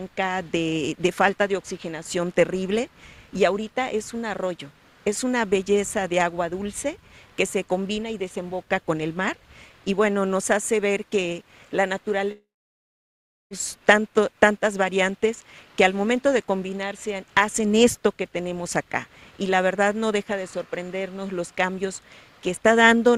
blanca de falta de oxigenación terrible y ahorita es un arroyo. Es una belleza de agua dulce que se combina y desemboca con el mar y bueno, nos hace ver que la naturaleza tantos, tanto, tantas variantes que al momento de combinarse hacen esto que tenemos acá. Y la verdad no deja de sorprendernos los cambios que está dando